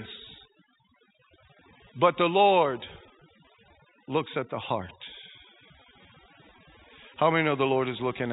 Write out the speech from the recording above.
but the Lord looks at the heart. How many know the Lord is looking